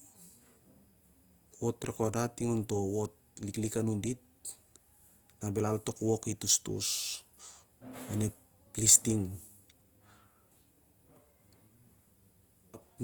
wod recoda ting on to wot liklik a nun dit na belal tok wok i tostos onep listing ap